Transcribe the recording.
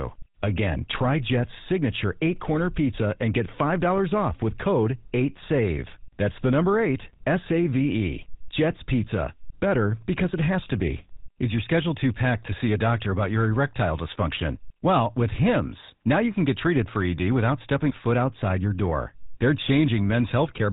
Again, try Jet's signature eight corner pizza and get $5 off with code 8SAVE. That's the number eight, S A V E. Jet's Pizza. Better because it has to be. Is your schedule too packed to see a doctor about your erectile dysfunction? Well, with HIMS, now you can get treated for ED without stepping foot outside your door. They're changing men's healthcare